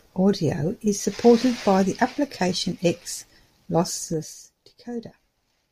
audio is supported by the application X Lossless Decoder.